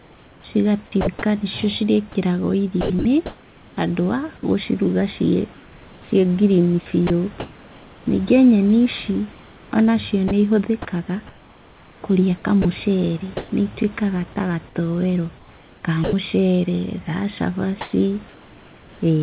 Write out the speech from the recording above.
cigatuĩka nĩcio cirĩkĩragwo irio-inĩ, handũ ga gũciruga ciĩ ngirini biũ. Ningĩ nyeni ici onacio nĩihũthĩkaga kũrĩa kamũcere, nĩituĩkaga ta gatoero ka mũcere, ga cabaci, ĩĩ,